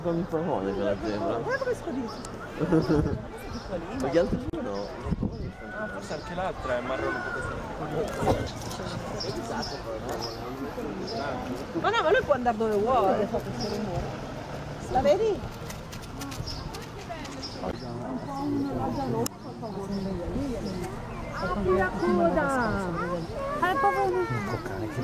con il pavone quella zebra. Ma gli altri no. Ah, forse anche l'altra è marrone Ma no, ma lui può andare dove vuole. Eh. La vedi?